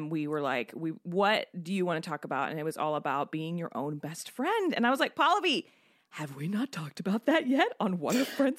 we were like we what do you want to talk about and it was all about being your own best friend and I was like Pallavi have we not talked about that yet on what a friend's